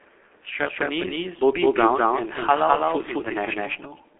Schweppes Bobbi Brown and Halal Food International